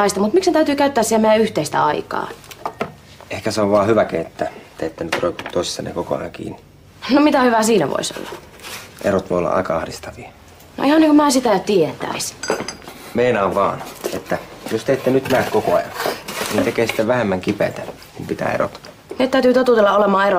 mutta miksi sen täytyy käyttää siellä meidän yhteistä aikaa? Ehkä se on vaan hyvä, että te ette nyt roiku toisissanne koko ajan kiinni. No mitä hyvää siinä voisi olla? Erot voi olla aika ahdistavia. No ihan niin kuin mä sitä jo tietäis. Meinaan vaan, että jos te ette nyt näe koko ajan, niin tekee sitä vähemmän kipeätä, kun niin pitää erota. Nyt täytyy totutella olemaan